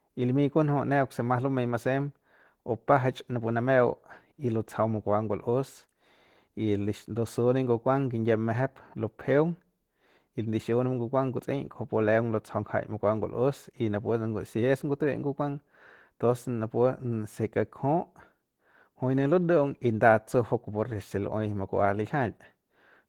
Limi kun'ju neuk se mas lumei masem bupajach napu nameu y lutsajau makua ngul'us y li lusu ne ngukuang kinyie mejep lupejeung ndixiu napu ngukuang kutsꞌeiñ kujupu luleung lutsajau ngajaik mukua ngul'us y napu de si es ngutue ngukuang tos napu se kakju'u juine ludu'ung y nda tsuju'u kupuse re se lu'uey makua liljial